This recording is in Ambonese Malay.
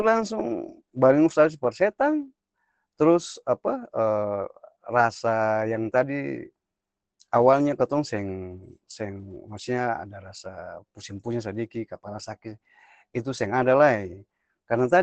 langsung, baringus lari par setang, trus apa? rasaaa yang tadi, awalnya katong seng seng-maksudnya ada rasa pusing-pusing sadiki kapala saki, itu seng ada lae karna